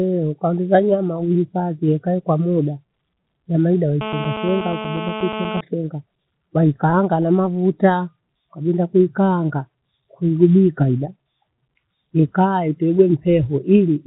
Eeh! ukaongeza nyama uhihifadhie ikae kwa muda, nyama ida uisenga senga. Ukamwida kuisenga senga waikaanga na mavuta. Ukabinda kuikaanga kuibugika ilaa, ikae tuu ijeli peho ili